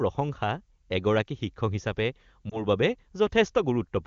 প্ৰশংসা এগৰাকী শিক্ষক হিচাপে মোৰ বাবে যথেষ্ট গুৰুত্বপূৰ্ণ।